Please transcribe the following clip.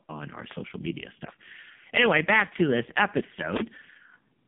on our social media stuff. Anyway, back to this episode.